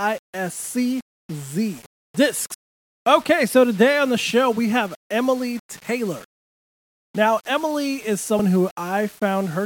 I S C Z. Discz. Okay, so today on the show we have Emily Taylor. Now, Emily is someone who I found her